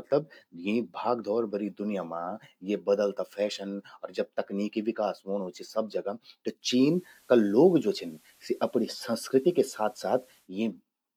मतलब यीं भागदौड़ भर्यीं दुन्या मां, ये बदलता फैशन और जब सब तकनीकि विकास व्होणूं चि सब जगा। त चीन का लोग ज्वो छिन, सि अपणिं स्संकृति के साथ साथ यीं